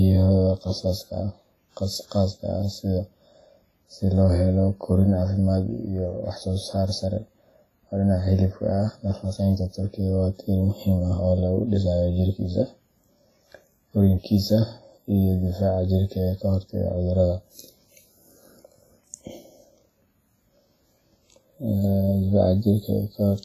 baahiyahooda khaaska ah si loo helo korriin caafimaad leh iyo wax-soo-saar sare oo dhinaca hilibka ah. Nafaqeynta turkiga waa tiir muhiim ah oo lagu dhisayo jirkiisa, korriinkiisa iyo difaaca jirka ee ka hortaga cudurrada.